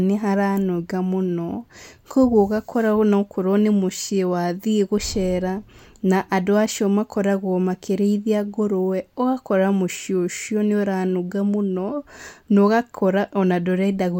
nĩ haranunga mũno. Kwoguo ũgakora ona okorwo nĩ mũciĩ wathiĩ gũcera na andũ acio makoragwo makĩrĩithia ngũrũe ugakora mũciĩ ũcio nĩ ũranunga mũno na ũgakora ona ndũrenda